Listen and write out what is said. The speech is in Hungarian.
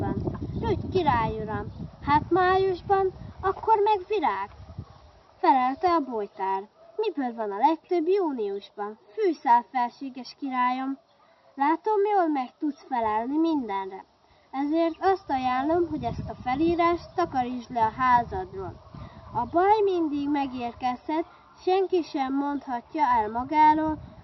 Rügy király uram, hát májusban akkor meg virág. Felelte a bolytár. Miből van a legtöbb júniusban? Fűszál felséges királyom. Látom, jól meg tudsz felelni mindenre. Ezért azt ajánlom, hogy ezt a felírást takarítsd le a házadról. A baj mindig megérkezhet, senki sem mondhatja el magáról,